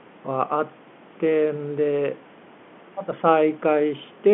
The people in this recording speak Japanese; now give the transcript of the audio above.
はあってんで、また再開して